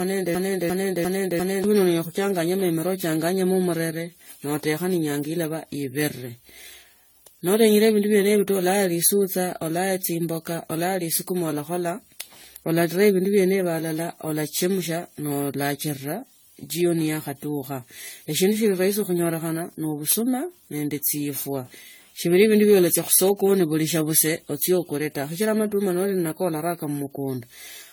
likhubi onyala khachanganya ne emino nachanganyamo munene natokha ineenyanga iba ibirike norenyile obindu biene ibi olaaga lisuchia olaaya chimboka olaaya lisukuma o lakhola olaraa ebindu ibo alala olachimsha no okachina jioni yakhatukha eshindu shili rahisi. Khunyolekhana ne busuma nende chifwa shibili bindu bionyala khuchia khusokani bila sa busie ochie okule taa sichila anatuma